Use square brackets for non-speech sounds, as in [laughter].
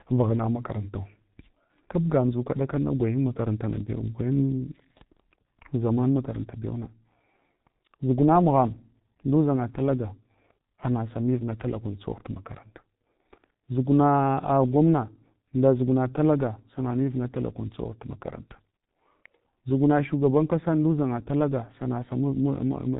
vaghn makaranta bewo gwayan zaman makaranta bewna, zugma amgham, uʒanga talaga ana sa mivinga tala kun tsuhur ematananta zuqna [hesitation] gwamna nda ʒuqna talaga sana muvinga talakum tsagir tmakaranta. Zuqna shugaban kasa nduʒanga talaga [hesitation] sana sa mog